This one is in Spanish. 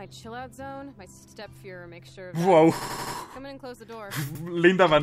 Linda